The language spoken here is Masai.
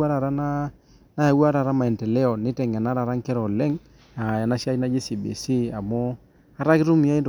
nayaua maendele neitengena taata ingera oleng, ena siai naji CBC amuu etaa ketumi ake taata